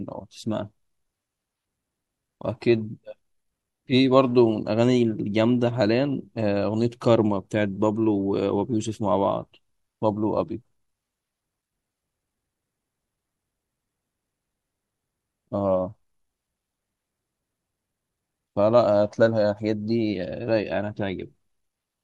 لو تسمعها وأكيد في برضه من الأغاني الجامدة حاليا آه، أغنية كارما بتاعت بابلو و- وأبي يوسف مع بعض بابلو وأبي اه فلا هتلاقي الحاجات دي آه، رايقة أنا هتعجب